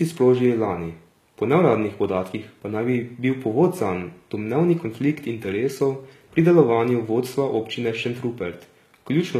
sprožili lani, po neuradnih podatkih pa naj bi bil povod zanj domnevni konflikt interesov pri delovanju vodstva občine Šentrupert vključno